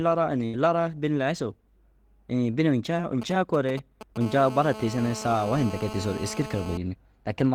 laraa ni laraa bini laisuu inii bini ôlcaa koore ôlcaa bara tigisi sa wahit nda kee tigisoore êski ru kara bôdiyinig. Lakin